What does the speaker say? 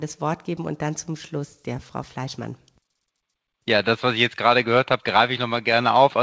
das Wort geben und dann zum Schluss der Frau Fleischmann. Ja, das, was ich jetzt gerade gehört habe, greife ich nochmal gerne auf.